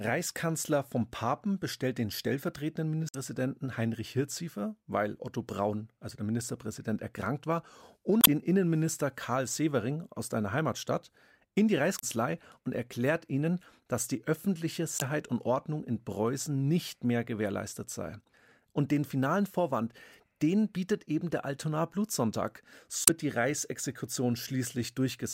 Reichskanzler vom Papen bestellt den stellvertretenden Ministerpräsidenten Heinrich Hirziefer, weil Otto Braun, also der Ministerpräsident, erkrankt war, und den Innenminister Karl Severing aus deiner Heimatstadt in die Reichskanzlei und erklärt ihnen, dass die öffentliche Sicherheit und Ordnung in Preußen nicht mehr gewährleistet sei. Und den finalen Vorwand, den bietet eben der Altonaer Blutsonntag. So wird die Reichsexekution schließlich